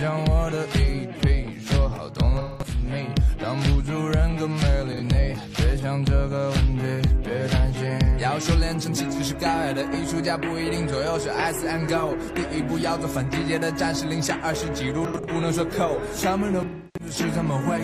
张我的 EP，说好 Don't love me，挡不住人格魅力，你别想这个问题。修炼成奇迹，是高雅的艺术家不一定左右是 I can d go，第一步要做反季节的战士，零下二十几度都不能说 cold。他们都不懂这是怎么回